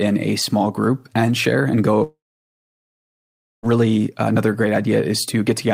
in a small group and share and go really another great idea is to get together.